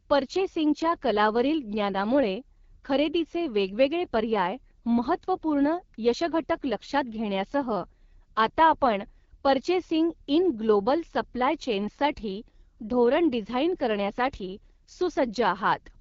पर्चेसिंगच्या कलावरील ज्ञानामुळे खरेदीचे वेगवेगळे पर्याय महत्त्वपूर्ण यशघटक लक्षात घेण्यासह आता आपण पर्चेसिंग इन ग्लोबल सप्लाय चेन्ससाठी धोरण डिझाइन करण्यासाठी सुसज्ज आहात.